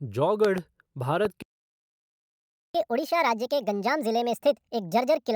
जौगढ़, भारत के ओड़िशा राज्य के गंजाम ज़िले में स्थित एक जर्जर किला